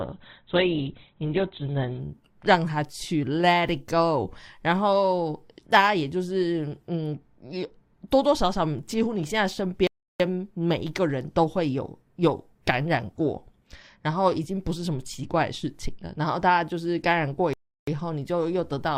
了，所以你就只能让他去 let it go，然后大家也就是嗯，多多少少几乎你现在身边每一个人都会有有感染过。然后已经不是什么奇怪的事情了。然后大家就是感染过以后，你就又得到